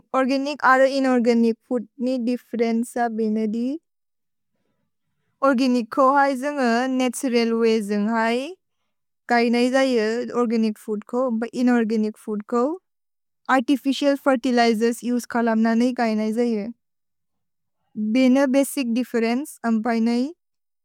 ओर्गनिच् अर inorganic food नि difference अ बेने दि। ओर्गनिच् को है जन्ग् अ नतुरल् वय् जन्ग् है। कय न हि जये ओर्गनिच् फूद् को, इनोर्गनिच् फूद् को। अर्तिफिचिअल् फेर्तिलिजेर्स् उसे खलम् न न हि कय न हि जये। भेने बसिच् दिफ्फेरेन्चे अम्पै न हि।